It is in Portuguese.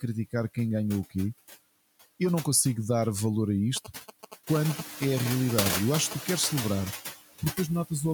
criticar quem ganhou o quê. Eu não consigo dar valor a isto quando é a realidade. Eu acho que tu queres celebrar, porque depois notas o